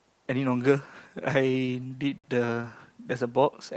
any longer I did the there's a box